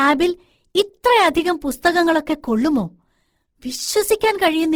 ടാബില്‍ ഇത്രയധികം പുസ്തകങ്ങളൊക്കെ കൊള്ളുമോ? വിശ്വസിക്കാൻ കഴിയുന്നില്ല!